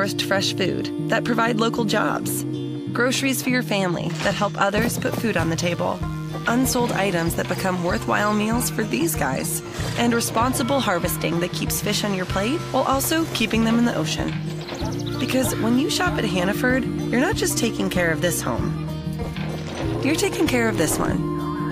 sourced fresh food that provide local jobs, groceries for your family that help others put food on the table, unsold items that become worthwhile meals for these guys, and responsible harvesting that keeps fish on your plate while also keeping them in the ocean. Because when you shop at Hannaford, you're not just taking care of this home, you're taking care of this one.